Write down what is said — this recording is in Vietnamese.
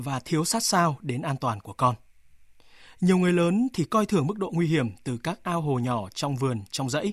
và thiếu sát sao đến an toàn của con. Nhiều người lớn thì coi thường mức độ nguy hiểm từ các ao hồ nhỏ trong vườn, trong dãy.